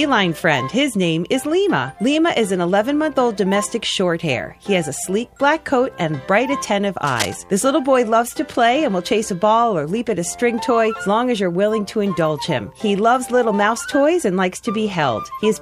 feline friend. His name is Lima. Lima is an 11 month old domestic short hair. He has a sleek black coat and bright, attentive eyes. This little boy loves to play and will chase a ball or leap at a string toy as long as you're willing to indulge him. He loves little mouse toys and likes to be held. He is